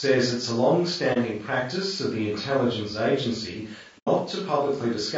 says it's a long standing practice of the intelligence agency not to publicly